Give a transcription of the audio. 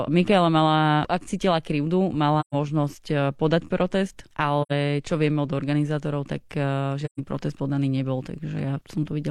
Mikaela mala, ak cítila krivdu, mala možnosť eh, podať protest, ale čo vieme od organizátorov, tak eh, žiadny protest podaný nebol, takže ja som to videla